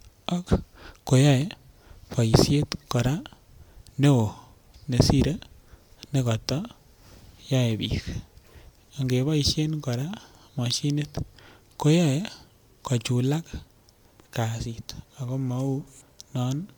ak koyoe boisiet kora neo kosir nekata yae bik angeboisien kora mashinit ko yoe kochulak kasit ago mou non